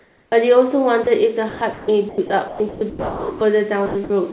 but he also wonder if the hype may build up into bubble further down the road